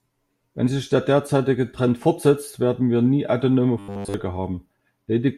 Wenn sich der derzeitige Trend fortsetzt, werden wir nie autonome Fahrzeuge haben, lediglich